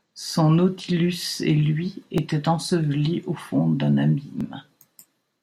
Son Nautilus et lui étaient ensevelis au fond d’un abîme.